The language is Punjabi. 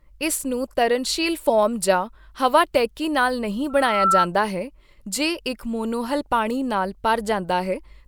ਇਸ ਨੂੰ ਤਰਨਸ਼ੀਲ ਫੋਮ ਜਾਂ ਹਵਾ ਟੈਕੀ ਨਾਲ ਨਹੀਂ ਬਣਾਇਆ ਜਾਂਦਾ ਹੈ, ਜੇ ਇੱਕ ਮੋਨੋਹਲ ਪਾਣੀ ਨਾਲ ਭਰ ਜਾਂਦਾ ਹੈ,